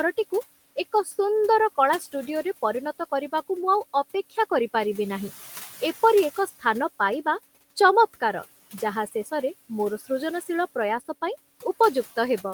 ପଢ଼ାଘରଟିକୁ ଏକ ସୁନ୍ଦର କଳା ଷ୍ଟୁଡିଓରେ ପରିଣତ କରିବାକୁ ମୁଁ ଆଉ ଅପେକ୍ଷା କରିପାରିବି ନାହିଁ। ଏପରି ଏକ ସ୍ଥାନ ପାଇବା ଚମତ୍କାର ଯାହା ଶେଷରେ ମୋର ସୃଜନଶୀଳ ପ୍ରୟାସ ପାଇଁ ଉପଯୁକ୍ତ ହେବ।